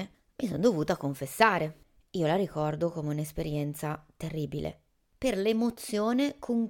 mi sono dovuta confessare. Io la ricordo come un'esperienza terribile, per l'emozione con